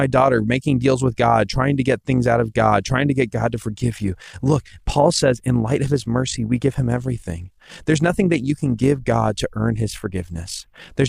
daughter, making deals with God, trying to get things out of God, trying to get God to forgive you? Look, Paul says, in light of his mercy, we give him everything. There's nothing that you can give God to earn his forgiveness. There's